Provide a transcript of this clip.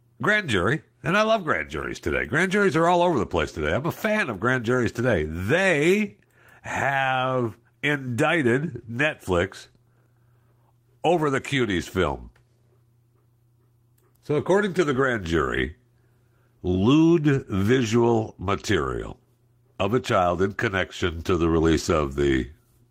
grand jury, and I love grand juries today. Grand juries are all over the place today. I'm a fan of grand juries today. They have indicted Netflix over the Cuties film. So, according to the grand jury, lewd visual material of a child in connection to the release of the